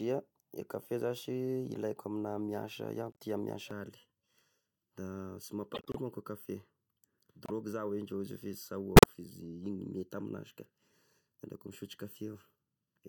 i kafe zashy ilaiko amigny aho miasa, iaho tia miasa aly, da sy mampatory manko a kafe, drogue za hoy indreo fa izy sy ahoako fa izy igny mety amignazy ka, da aleoko misotro kafe, i